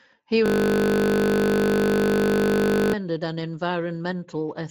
He defended an environmental